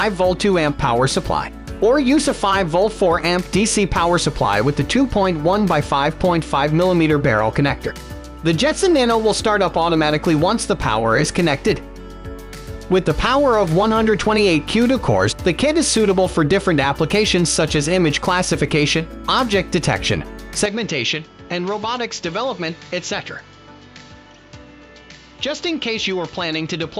5V 2A power supply, or use a 5V 4A DC power supply with the 2.1 by 5.5mm barrel connector. The Jetson Nano will start up automatically once the power is connected. With the power of 128 CUDA cores, the kit is suitable for different applications such as image classification, object detection, segmentation, and robotics development, etc just in case you are planning to deploy